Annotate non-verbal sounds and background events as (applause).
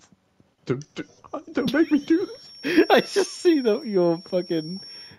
Don't, don't, don't make me do this. (laughs) I just see that your fucking